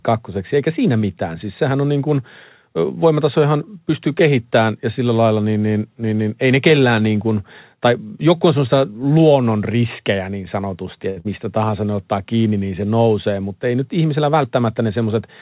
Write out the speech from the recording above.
kakkoseksi, eikä siinä mitään. Siis sehän on niin kuin, voimatasoihan pystyy kehittämään ja sillä lailla niin, niin, niin, niin, niin ei ne kellään niin kuin – tai joku on sellaista luonnon riskejä niin sanotusti, että mistä tahansa ne ottaa kiinni, niin se nousee, mutta ei nyt ihmisellä välttämättä ne semmoiset